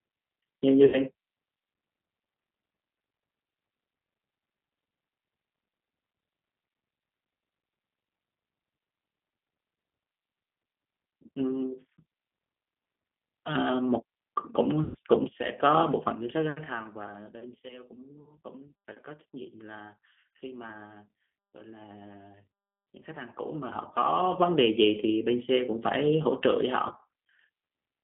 như như bên À, một cũng cũng sẽ có bộ phận kiểm soát khách hàng và bên sale cũng cũng phải có trách nhiệm là khi mà gọi là những khách hàng cũ mà họ có vấn đề gì thì bên sale cũng phải hỗ trợ với họ